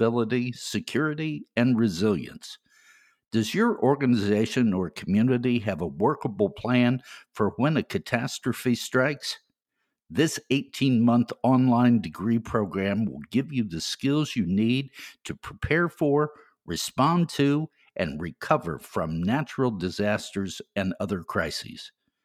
security, and resilience. Does your organization or community have a workable plan for when a catastrophe strikes? This 18 month online degree program will give you the skills you need to prepare for, respond to, and recover from natural disasters and other crises.